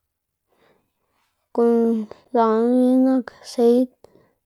guꞌn nak seid.